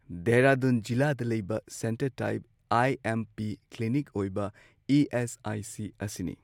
ꯙꯦꯔꯥꯗꯨꯟ ꯖꯤꯂꯥꯗ ꯂꯩꯕ centre type I M P clinic ꯑꯣꯏꯕ ꯏ ꯑꯦꯁ ꯑꯥꯏ ꯁꯤ ꯑꯁꯤꯅꯤ꯫